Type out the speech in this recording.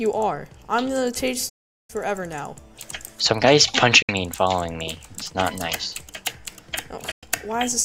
you are? I'm going to chase, forever now. Some guy's punching me and following me. It's not nice. Oh, why is this?